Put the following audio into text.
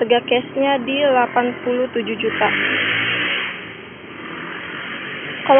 harga cashnya di 87 juta kalau